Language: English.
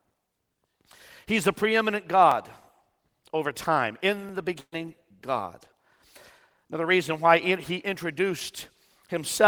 He's the preeminent God over time. In the beginning, God. Another reason why he introduced